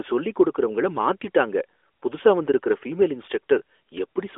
சொல்லிக் கொடுக்கறவங்கள மாத்திட்டாங்க, புதுசா வந்துருக்கற ஃபீமேல் இன்ஸ்ட்ரக்டர் எப்படி